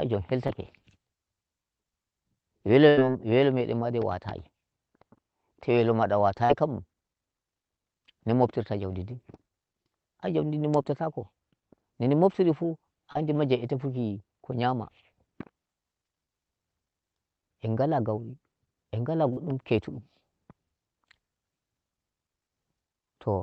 ai jon heltake, welo welo meden ma watayi. To welo mada watayi kam, no moftirta jaudi din. ai jaudi din moftatako, no ndi mobftiri fuu ai di majjai e tefuki ko nyama. Engala go- goddum keutudum, to